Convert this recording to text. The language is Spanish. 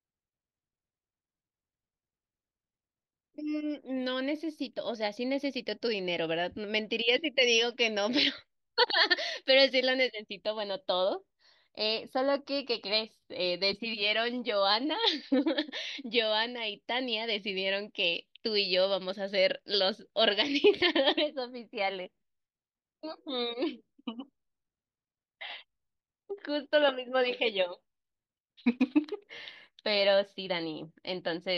Mm, No necesito, o sea, sí necesito tu dinero, ¿verdad? Mentiría si te digo que no, pero, pero sí lo necesito, bueno, todo. Eh, solo que, ¿qué crees? Eh, decidieron Joana, Joana y Tania decidieron que tú y yo vamos a ser los organizadores oficiales. Ujú, Justo lo mismo dije yo. Pero sí, Dani. Entonces,